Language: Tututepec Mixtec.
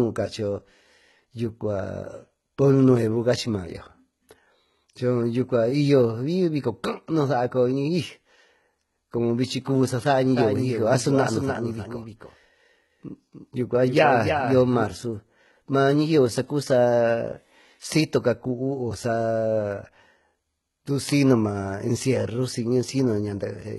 cachiyo pueblo nuevo cachi mayo choon yucua y yo bicaá nu saañi como bichy cubi sasaña yeve a su naá nu saañi bico yucua yaa yoo mareo ma ñaa yeve sa situca cuú siyndma encierro nu sino ñandee